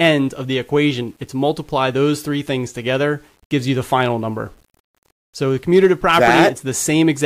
end of the equation, it's multiply those three things together gives you the final number. So the commutative property, that it's the same exact